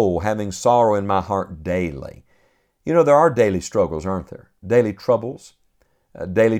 having sorrow in my heart daily? You know, there are daily struggles, aren't there? Daily troubles, uh, daily